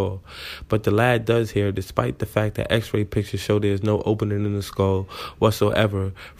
all. But the lad does hear, despite the fact that x ray pictures show there is no opening in the skull whatsoever